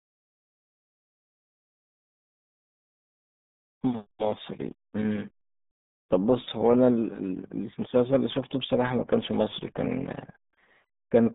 مصري امم طب بص هو انا ال- ال- المسلسل اللي شفته بصراحه ما كانش مصري كان كان